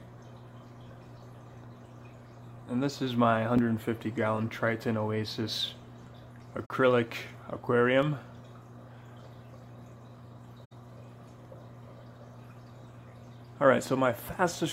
And this is my 150 gallon Triton Oasis acrylic aquarium. All right, so my fastest